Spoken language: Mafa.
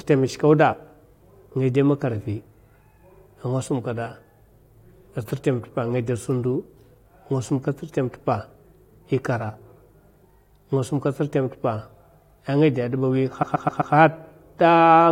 teme nshke auda, nga de makrfi angaɓa sumkad tsir teme tepa, nga de mundu anga sumkada tsir tem tepa, hekara taa